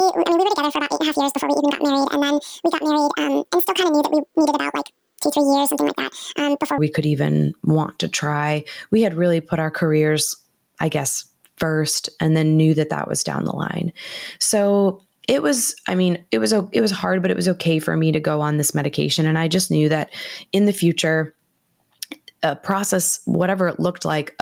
I mean, we were together for about eight and a half years before we even got married. And then we got married um, and still kind of knew that we needed about like two, three years, something like that, um, before we could even want to try. We had really put our careers, I guess, first and then knew that that was down the line. So it was i mean it was it was hard but it was okay for me to go on this medication and i just knew that in the future a process, whatever it looked like,